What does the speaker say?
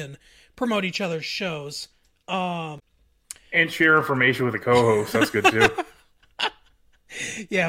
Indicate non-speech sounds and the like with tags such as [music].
promote each other's shows. Um, and share information with a co-host. That's good too. [laughs] yeah,